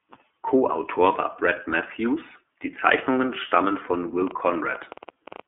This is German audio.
Co-Autor war Brett Mathews, die Zeichnungen stammen von Will Conrad.